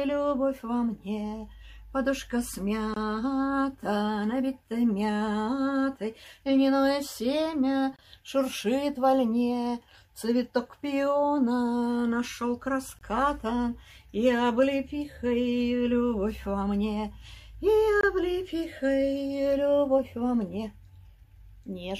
любовь во мне, Подушка смята, мята, набита мятой, льняное семя шуршит во льне, Цветок пиона нашел краската, И облепихой любовь во мне, И облепихой любовь во мне. Нежная?